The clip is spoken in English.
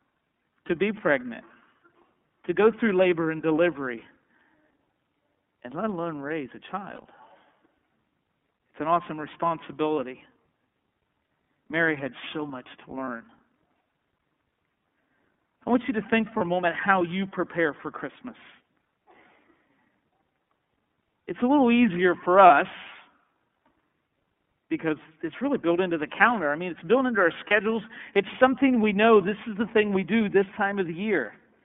to be pregnant to go through labor and delivery, and let alone raise a child. It's an awesome responsibility. Mary had so much to learn. I want you to think for a moment how you prepare for Christmas. It's a little easier for us because it's really built into the calendar. I mean, it's built into our schedules. It's something we know this is the thing we do this time of the year.